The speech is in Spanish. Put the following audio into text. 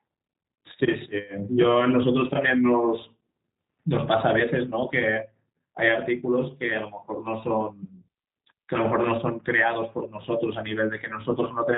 sí, sí. Yo, nosotros también nos, nos pasa a veces, ¿no? Que hay artículos que a lo mejor no son, que a lo mejor no son creados por nosotros a nivel de que nosotros no